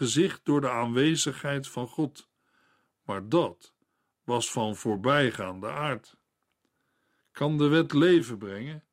gezicht door de aanwezigheid van God. Maar dat was van voorbijgaande aard. Kan de wet leven brengen?